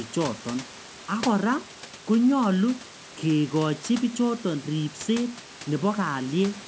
bichoton akora konyolu kekochi bichoton ripset nebo kalyet